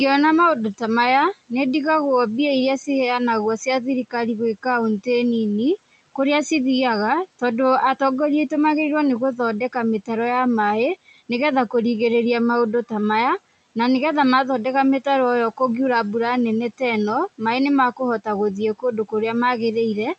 Ingĩona maũndũ ta maya, nĩ ndigagwo mbia iria ciheanagwo cia thirikari gwĩ kauntĩ nini kũrĩa cithiaga, tondũ atongoria aitũ magĩrĩirwo nĩ gũthondeka mĩtaro ya maĩ, nĩ getha kũrigĩrĩria maũndũ ta maya, na nĩ getha mathondeka mĩtaro ĩyo kũngiura mbura nene ta ĩno, maĩ nĩ makũhota gũthiĩ kũndũ kũrĩa magĩrĩire,